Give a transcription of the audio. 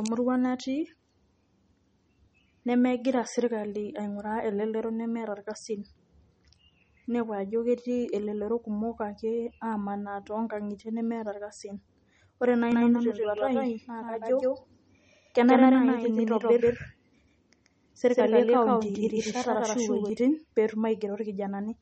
murua natii nemegira serkali aing'uraa elelero nemeeta irkasin, inepu ajo ketii ilelero kumok ake aamanaa too nkang'itie nemeeta irkasin. Ore nai nanu tenduata ai naa kajo kenare nai tenitobir serkali e county irishat arashu iwuejitin peetum aigero irkijanani